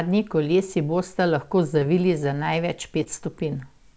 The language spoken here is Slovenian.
kolesi bosta lahko zavili za največ pet stopinj.